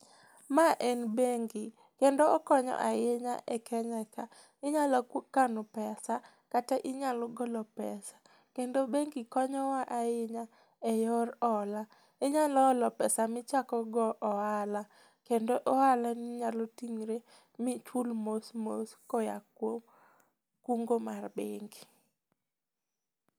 Ma en bengi, kendo okonyo ainya e Kenya ka. Inyalo ku kano pesa, kata inyalo golo pesa. Kendo bengi konyowa ainya e yor ola. Inyalo olo pesa michako go oala. Kendo oalani nyalo ting're michul mos mos koya kwom kungo mar bengi.